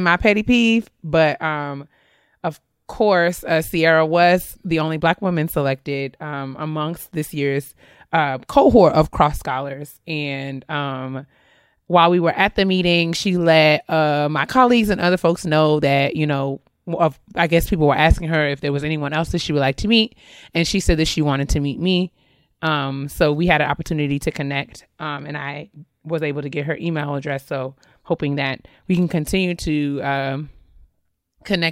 my petty peeve, but um, of course, uh, Sierra was the only Black woman selected um, amongst this year's uh, cohort of Cross Scholars, and um, while we were at the meeting, she let uh, my colleagues and other folks know that, you know, of, I guess people were asking her if there was anyone else that she would like to meet. And she said that she wanted to meet me. Um, so we had an opportunity to connect, um, and I was able to get her email address. So hoping that we can continue to um, connect